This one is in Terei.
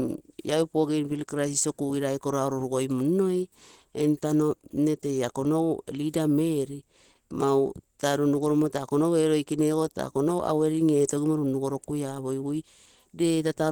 lau bougainville crisis oo kugirai koro aurorugoimunno, entano nne tei ako nogu leader meri, tata, runrugoromo, loikenego ako nogu awaring etogimo runrugorokui apogigui, lee tataru